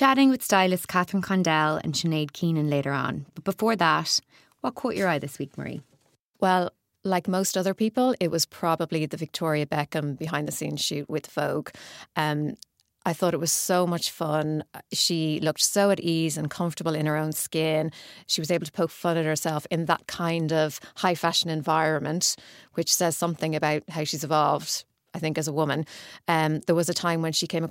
chatting with stylists Catherine Condell and Sinead Keenan later on, but before that, what caught your eye this week, Marie? Well, like most other people, it was probably the Victoria Beckham behind the scenes shoot with Vogue. Um, I thought it was so much fun. She looked so at ease and comfortable in her own skin. She was able to poke fun at herself in that kind of high fashion environment, which says something about how she's evolved. I think as a woman, um, there was a time when she came